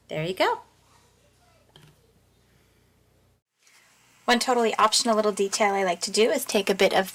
There you go. One totally optional little detail I like to do is take a bit of